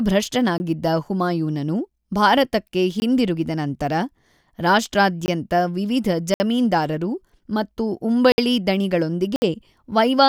ದೇಶಭ್ರಷ್ಟನಾಗಿದ್ದ ಹುಮಾಯೂನನು ಭಾರತಕ್ಕೆ ಹಿಂದಿರುಗಿದ ನಂತರ, ರಾಷ್ಟ್ರಾದ್ಯಂತ ವಿವಿಧ ಜಮೀನ್ದಾರರು ಮತ್ತು ಉಂಬಳಿ ದಣಿಗಳೊಂದಿಗೆ ವೈವಾಹಿಕ